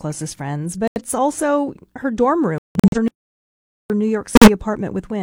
closest friends, but it's also her dorm room her new her New York City apartment with